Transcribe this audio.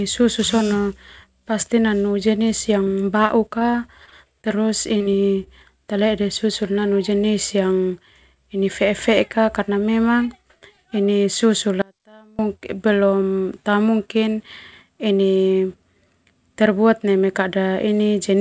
Susu nanu jenis yang bau ka. Karna susu mungkin terbuat neme